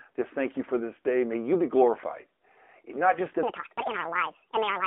just thank you for this day. May you be glorified, not just in the talk, but in our lives. And may our lives